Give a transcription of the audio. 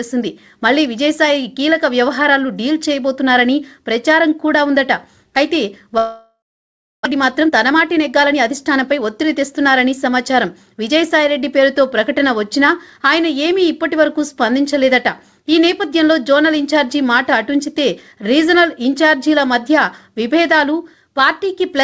చేసింది మళ్లీ విజయసాయి కీలక వ్యవహారాలు డీల్ చేయబోతున్నారని ప్రచారం కూడా ఉందట అయితే మాత్రం తన మాటే నెగ్గాలని అధిష్టానంపై ఒత్తిడి తెస్తున్నారని సమాచారం విజయసాయిరెడ్డి పేరుతో ప్రకటన వచ్చినా ఆయన ఏమీ ఇప్పటి వరకు స్పందించలేదట ఈ నేపథ్యంలో జోనల్ ఇన్ఛార్జీ మాట అటుంచితే రీజనల్ ఇన్ఛార్జీల మధ్య విభేదాలు పార్టీకి